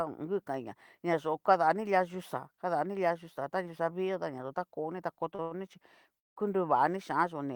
ngu kainña, ñayo'o kadani lia yuxa, kadani lia yuxa ta yuxa vii yo'o ta ña yo'o ta koni ta kotoni chí ku nruvani xianyoni